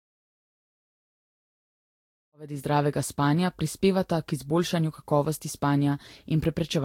nezdravim navadam in upoštevanje deset zapovedi zdravega spanja prispevata k izboljšanju kakovosti spanja in preprečevanju